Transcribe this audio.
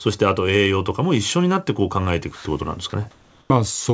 そしてあと栄養とかも一緒になってこう考えていくってことなんですかね。まあそ